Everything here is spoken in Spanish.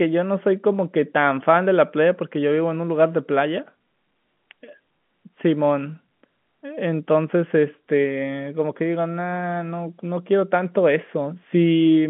que yo no soy como que tan fan de la playa porque yo vivo en un lugar de playa, Simón. Entonces, este, como que digo, nah, no, no quiero tanto eso. Si